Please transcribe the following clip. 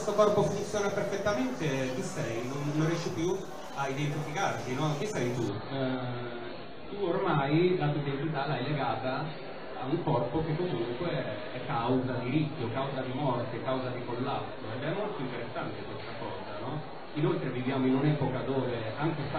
questo corpo funziona perfettamente, chi sei? Non, non riesci più a identificarti, no? Chi sei tu? Eh, tu ormai la tua identità l'hai legata a un corpo che comunque è causa di rischio, causa di morte, causa di collasso ed è molto interessante questa cosa, no? Inoltre viviamo in un'epoca dove anche